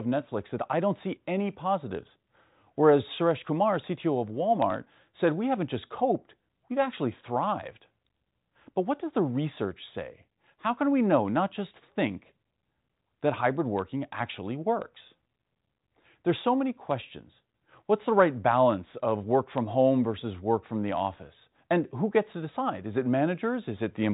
of Netflix, said, I don't see any positives. Whereas Suresh Kumar, CTO of Walmart, said, We haven't just coped, we've actually thrived. But what does the research say? How can we know, not just think, that hybrid working actually works? There's so many questions, What's the right balance of work from home versus work from the office? And who gets to decide? Is it managers? Is it the